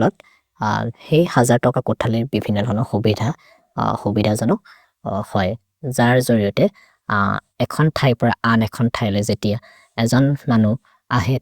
फोलत् हेइ हजर् तोकर् कोथलि बिभिन्नोर् होनो होबिध होबिध जनो होइ। जर् जोर् योते एखोन् थै पर अन् एखोन् थै ले जेति अजन् मनु अहे